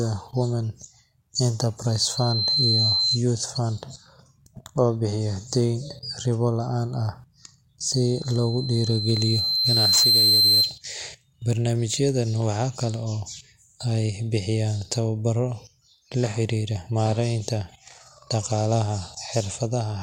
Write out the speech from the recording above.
women enterprise fund and youth fund oo bixiya Deen ribo laan ah si logu dhiiri geliyo ganacsiga yaryar, barnamijyadan waxakale oy bixiyan tababaro laxariira mareynta dhaqalaha, xirfadaha